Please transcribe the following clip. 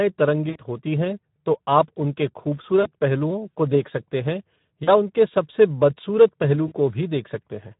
तरंगित होती हैं तो आप उनके खूबसूरत पहलुओं को देख सकते हैं या उनके सबसे बदसूरत पहलू को भी देख सकते हैं।